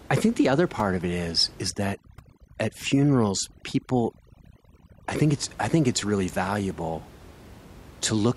I think the other part of it is is that at funerals, people I think it's I think it's really valuable to look